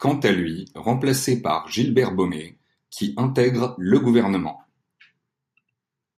quant à lui remplacé par Gilbert Baumet qui intègre le gouvernement.